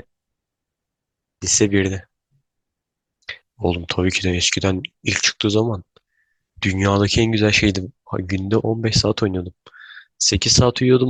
lise birde Oğlum tabii ki de eskiden ilk çıktığı zaman dünyadaki en güzel şeydi. Ha, Günde 15 saat oynuyordum. 8 saat uyuyordum